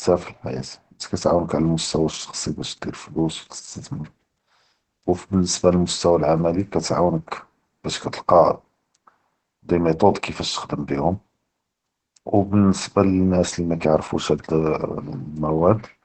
בזאף פלאחיאה، חית כתעאונכ עלא אלמסתוא אלשחסי באש דיר פלוס ו תסתת’מר، ו פלאניסבה ללמסתוא אלעמלי כתעאונכ באש כתלקא די מיטוד כיפאש תח’דם ביהם، ו אלניסבה לאנאס אללי מא כיערפוש האד אלמאואד